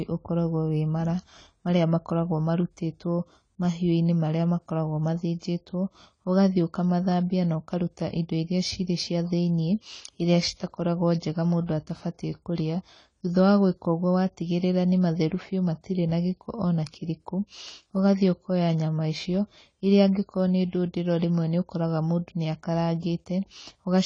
ũkoragwo wĩ mara marĩa makoragwo marutĩtwo mahiũ-inĩ marĩa makoragwo mathĩnjĩtwo, ũgathiĩ ũkamathambia na ũkaruta indo irĩa cirĩ cia thĩiniĩ irĩa citakoragwo njega mũndũ atabatiĩ kũrĩa. Thutha wa gwĩka ũguo watigĩrĩra nĩ matheru biũ matirĩ na gĩko ona kĩrĩkũ, ũgathiĩ ũkoya nyama icio, irĩa angĩkorwo nĩ ndũndĩro rĩmwe nĩ ũkoraga mũndũ nĩ akarangĩte,